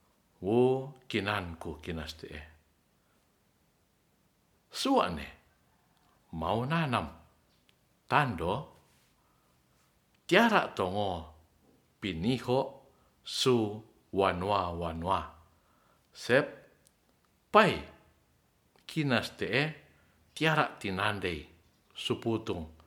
Wo kinan ku kinas te'e sua'ne maunanam tando tiara tongo piniho su wanua-wanua set pai kinas te'e tiara tinandei su putung